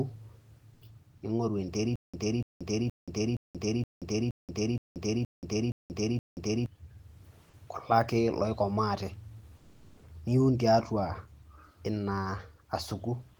ning'oru enterit kulo ake loikomaate, niun tiatua ina kasuku,